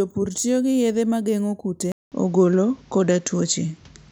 Jopur tiyo gi yedhe ma geng'o kute, ogolo, koda tuoche.